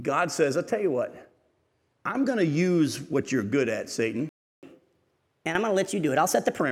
God says, I'll tell you what, I'm going to use what you're good at, Satan, and I'm going to let you do it. I'll set the parameters.